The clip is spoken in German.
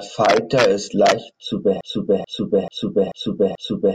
Fighter ist leicht zu zu